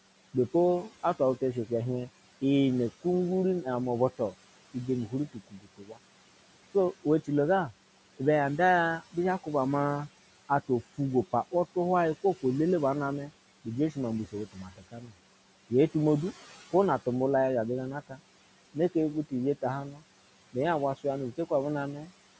Ibɛ pa atwa wutu o sho ushi ɛ hiej, iyi ne kwungwuri na-amɛ butu gembi hwuri tu kwugwu tu ubwa so, iwɛ ecilo ga ibe ya nda ya bi zhɛ kwuba maa atwa ufwugwo pa mutu hwaye kwo ofwo elele baa name bi jerishi maa mbiso butu matekana o. Yoo tumo du kwo na tumbulo ya zhaje gana ata neke butu zhe taha-gnu binya bwo suyanɛ bu ce kw abu namee